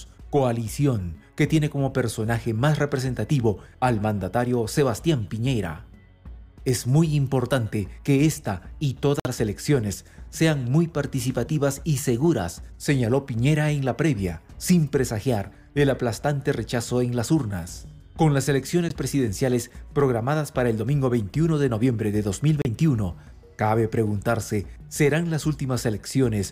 coalición que tiene como personaje más representativo al mandatario Sebastián Piñera. Es muy importante que esta y todas las elecciones sean muy participativas y seguras, señaló Piñera en la previa, sin presagiar el aplastante rechazo en las urnas. Con las elecciones presidenciales programadas para el domingo 21 de noviembre de 2021, cabe preguntarse, ¿serán las últimas elecciones